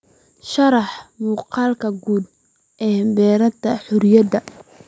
sharax muuqaalka guud ee beerta xorriyadda